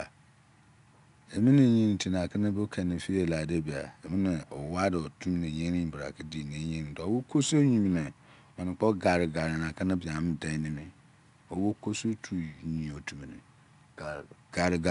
emene eyenin timi ba kubo keni edie cadebia eme owa otu mene eyerin bra kedi ne eyerin do okosiotumim menekpo garigan nake bia mene deinimi, owokosiotu yin otumene garigari